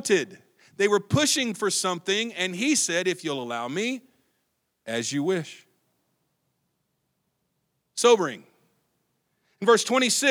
They were pushing for something, and He said, If you'll allow me, as you wish. Sobering. In verse 26,